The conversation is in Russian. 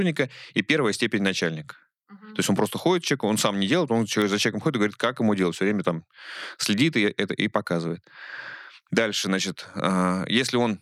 сотрудника и первая степень начальника. Угу. То есть он просто ходит человеку, он сам не делает, он за человеком ходит и говорит, как ему делать, все время там следит и, это, и показывает. Дальше, значит, э, если он